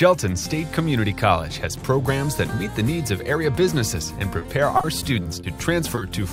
Shelton State Community College has programs that meet the needs of area businesses and prepare our students to transfer to